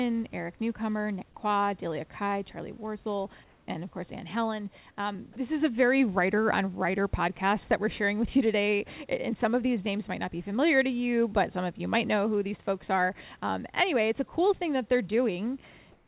Eric Newcomer, Nick Quah, Delia Cai, Charlie Warzel, and of course Anne Helen. Um, this is a very writer on writer podcast that we're sharing with you today. And some of these names might not be familiar to you, but some of you might know who these folks are. Um, anyway, it's a cool thing that they're doing